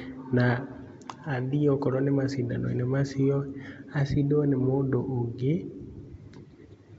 na athiĩ akorwo nĩ macindananoi-inĩ macio, acindwo nĩ mũndũ ũngĩ